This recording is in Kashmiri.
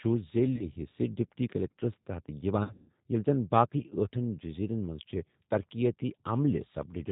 چُھ ذیلی حِصہٕ ڈپٹی کلکٹرس تحت یِوان ییٚلہِ زن باقٕے ٲٹھن جٔزیٖرن منٛز چھےٚ ترقِیٲتی عملہٕ سب ڈِویژنل